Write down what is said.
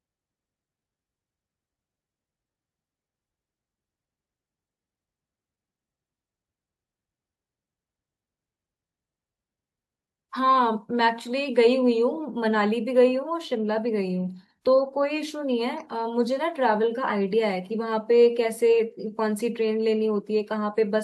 हाँ मैं एक्चुअली गई हुई हूँ मनाली भी गई हूँ और शिमला भी गई हूँ तो कोई इशू नहीं है अ, मुझे ना ट्रैवल का आइडिया है कि वहाँ पे कैसे कौन सी ट्रेन लेनी होती है कहाँ पे बस